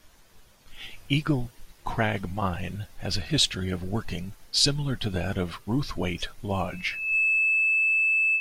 Eagle Crag Mine has a history of working similar to that of Ruthwaite Lodge.